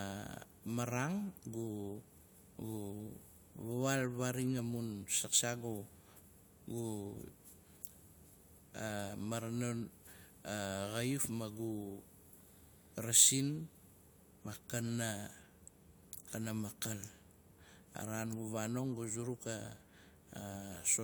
maraang gu vaal faraxaing amun saksak gu- gu- gu marana xaif magu rasin ma kana makat. A raan gu vanong gu zuruk asospen